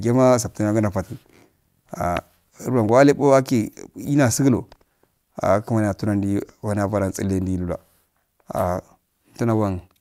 yaglma asaftun ango pal ah hurbu rongo ga waki yila sugulu ah kumani aftodan kumani afodan tsalendi lude ah tundu dan.